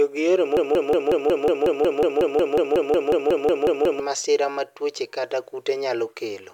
gi yore masira ma tuoche kata kute nyalo kelo.